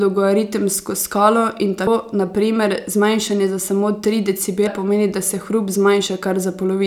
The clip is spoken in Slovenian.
logaritemsko skalo in tako, na primer, zmanjšanje za samo tri decibele pomeni, da se hrup zmanjša kar za